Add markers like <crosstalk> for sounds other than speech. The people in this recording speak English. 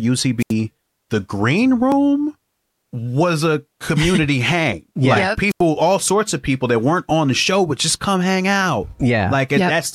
UCB, the Green Room was a community <laughs> hang. Yeah. Like yep. people, all sorts of people that weren't on the show would just come hang out. Yeah. Like yep. that's